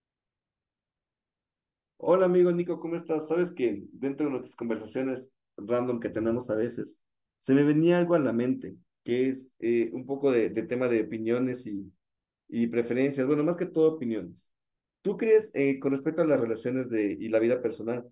Hola amigo Nico, ¿cómo estás? Sabes que dentro de nuestras conversaciones random que tenemos a veces, se me venía algo a la mente, que es eh, un poco de, de tema de opiniones y, y preferencias, bueno, más que todo opiniones. ¿Tú crees, eh, con respecto a las relaciones de, y la vida personal,